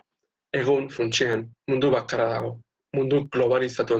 Egun, funtsean, mundu bakarra dago, mundu globalizatuan